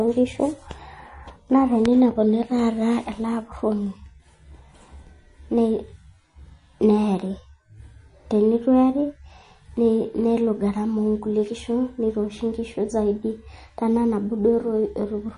oo nkishu, naa teninepuni taata ele apuroni, neeri. teneitu eeri nelo gharama oonkulie kishu, nitooshi inkishu zaidi. tenaa nabo duo etupuroyie,